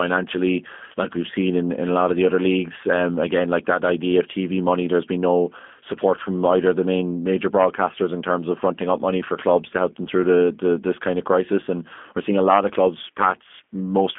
financially, like we've seen in, in a lot of the other leagues. Um, again, like that idea of TV money, there's been no support from either the main major broadcasters in terms of fronting up money for clubs to help them through the, the this kind of crisis. And we're seeing a lot of clubs, Pats most